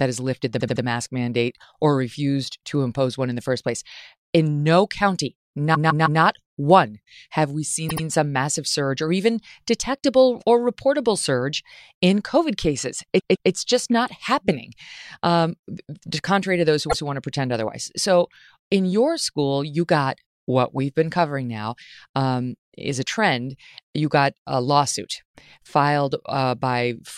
that has lifted the mask mandate or refused to impose one in the first place in no county not one have we seen some massive surge or even detectable or reportable surge in COVID cases. It's just not happening, um, contrary to those who want to pretend otherwise. So, in your school, you got what we've been covering now um, is a trend. You got a lawsuit filed uh, by